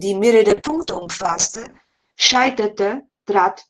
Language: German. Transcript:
die mehrere Punkte umfasste, scheiterte, trat